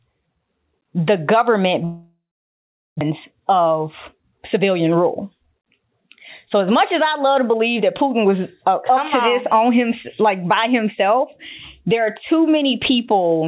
the government hands of civilian rule. So as much as I love to believe that Putin was uh, up to on. this on him like by himself, there are too many people